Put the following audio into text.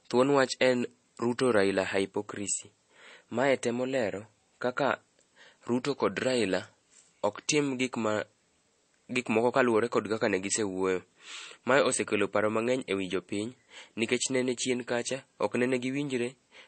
thuon wach en Ruto Raila hypocricy . Mae temo lero kaka Ruto kod Raila ok tim gik moko kaluwore kod kaka negisewuoyo. Ma osekelo paro mang'eny e wi jopiny nikech nene chien kacha ok nene giwinjre